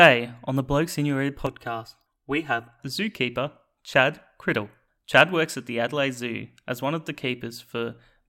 Today on the Blokes in Your Ear podcast, we have zookeeper Chad Crittle. Chad works at the Adelaide Zoo as one of the keepers for